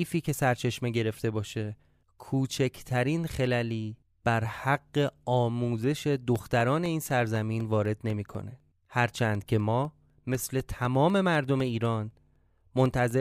که سرچشمه گرفته باشه کوچکترین خللی بر حق آموزش دختران این سرزمین وارد نمیکنه هرچند که ما مثل تمام مردم ایران منتظر